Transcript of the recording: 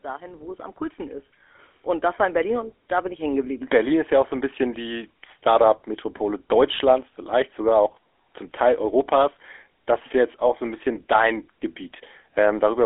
dahin, wo es am coolsten ist. Und das war in Berlin und da bin ich hängen geblieben. Berlin ist ja auch so ein bisschen die Startup-Metropole Deutschlands, vielleicht sogar auch zum Teil Europas. Das ist jetzt auch so ein bisschen dein Gebiet. Ähm, darüber